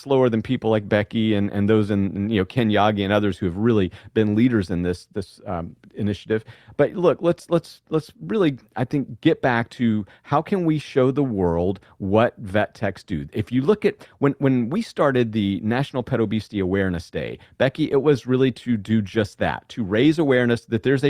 slower than people like Becky and, and those in, you know Ken Yagi and others who have really been leaders in this this um, initiative. But look, let's let's let's really I think get back to how can we show the world what vet techs do. If you look at when when we started the National Pet Obesity Awareness Day, Becky, it was really to do just that to raise awareness that there's a